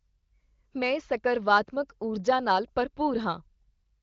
ਮੈਂ ਸਕਰਵਾਤਮਕ ਊਰਜਾ ਨਾਲ ਭਰਪੂਰ ਹਾਂ।